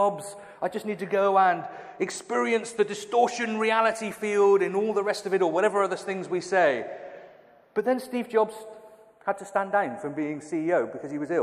Jobs. I just need to go and experience the distortion reality field and all the rest of it, or whatever other things we say. But then Steve Jobs had to stand down from being CEO because he was ill,